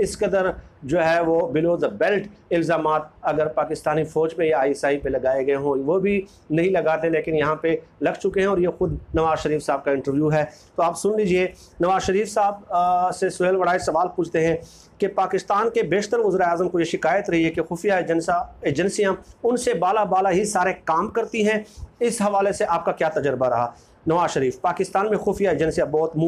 اس قدر جو ہے وہ بلو دا بیلٹ الزامات اگر پاکستانی فوج پہ یا آئی ایس آئی پہ لگائے گئے ہوں وہ بھی نہیں لگاتے لیکن یہاں پہ لگ چکے ہیں اور یہ خود نواز شریف صاحب کا انٹرویو ہے تو آپ سن لیجئے نواز شریف صاحب سے سے سہیل وڑائی سوال پوچھتے ہیں کہ پاکستان کے بیشتر وزیر اعظم کو یہ شکایت رہی ہے کہ خفیہ ایجنسیاں ان سے بالا بالا ہی سارے کام کرتی ہیں اس حوالے سے آپ کا کیا تجربہ رہا نواز شریف پاکستان میں خفیہ ایجنسیاں بہت منہ